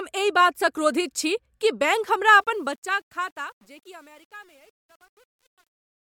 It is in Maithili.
हम एहि बातसँ क्रोधित छी कि बैंक हमरा अपन बच्चाक खाता, जे कि अमेरिकामे अछि, प्रबन्धित नहि करय देत।